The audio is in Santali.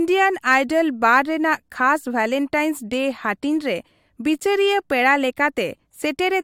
ᱤᱱᱰᱤᱭᱟᱱ ᱟᱭᱰᱚᱞ ᱵᱟᱨ ᱨᱮᱱᱟᱜ ᱠᱷᱟᱥ ᱵᱷᱮᱞᱮᱱᱴᱟᱭᱤᱱᱥ ᱰᱮ ᱦᱟᱹᱴᱤᱧ ᱨᱮ ᱵᱤᱪᱟᱹᱨᱤᱭᱟᱹ ᱯᱮᱲᱟ ᱞᱮᱠᱟᱛᱮ ᱥᱮᱴᱮᱨᱮ